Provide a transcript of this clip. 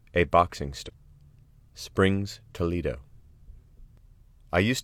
A Boxing Springs, Toledo. I used